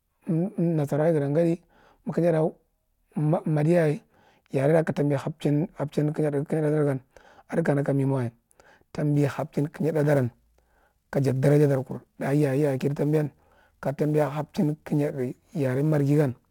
umi umi na sura yaye gata gadi, ma kiyad thath um madiyaye yarera ka tambi hapchin hepchin kiyad thirth dar gan adikana ka me mawa. Hambi hapchin kiyad thiath dar ka jak daraja dar kur, doye ya a ye ya a kigdi tambi yan ka tambi hapchin kiyadd thith yari marghi gam